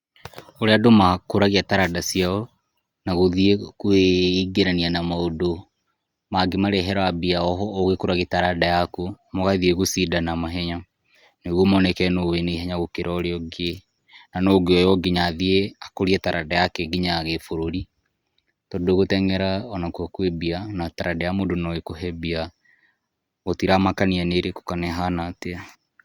Ũrĩa andũ makũragia taranda ciao, na gũthiĩ kwĩingĩrania na maũndũ mangĩmarehera mbia oũgĩkũragia taranda yaku, mũgathiĩ gũcindana mahenya, nĩguo moneke nũ wĩna ihenya gũkĩra ũrĩa ũngĩ, na nũ angĩoywo athiĩ gũkũria taranda yake nginya gĩbũrũri. Tondũ gũteng'era kwĩmbia na taranda ya mũndũ noĩkũhe mbia. Gũtiramakania nĩ ĩrĩkũ kana ĩhana atĩa.